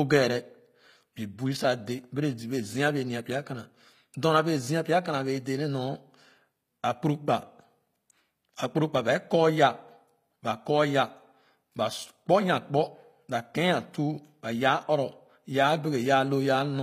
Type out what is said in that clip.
kéére bi bui sa dé bee zii bee zia a bee nya pya kana dorna bee zia pya kana bee dé nee nor a kpuru kpa akpuru kpa bae mor ya ba kor ya ba su kpu yan kpu ba kéé a tuu ba yaa ɔrɔ yaa abeke yaa lo yaa nor.